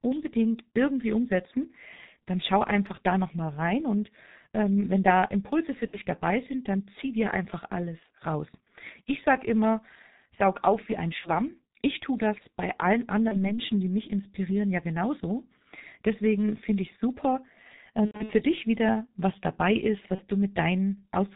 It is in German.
unbedingt irgendwie umsetzen, dann schau einfach da nochmal rein und ähm, wenn da Impulse für dich dabei sind, dann zieh dir einfach alles raus. Ich sag immer, saug auf wie ein Schwamm. Ich tu das bei allen anderen Menschen, die mich inspirieren, ja genauso. Deswegen finde ich super, ähm, wenn für dich wieder was dabei ist, was du mit deinen